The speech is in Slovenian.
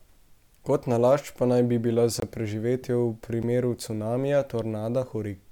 Kot nalašč pa naj bi bila za preživetje v primeru cunamija, tornada,